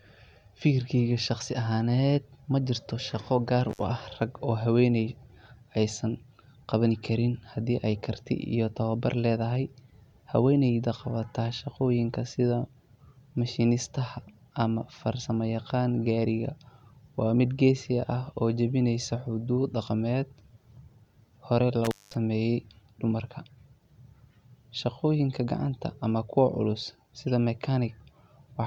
Fikirkeyga shaqsi ahaned majirto shaqo gar uah rag oo habeney aay san qabani karin, hadi aay karti iyoh tawabar ledahay haweneyda qabata shaqoyinka sidha mashinistaha ama farsama yaqan gariga waa mid gesi ah oo janineysa xudud daqamed hore logusameye hormarka shaqoyinka gacanta amah kuwa culus sidha mechanic